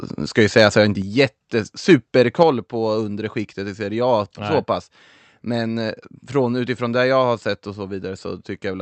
ska ju säga så jag har inte jätte, superkoll på undre skiktet i Serie A så pass. Men eh, från, utifrån det jag har sett och så vidare så tycker jag väl